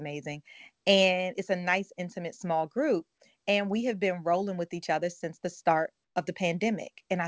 amazing. And it's a nice, intimate, small group. And we have been rolling with each other since the start of the pandemic. And I